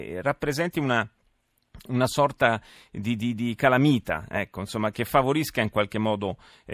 rappresenti una una sorta di, di, di calamita, ecco, insomma, che favorisca in qualche modo eh,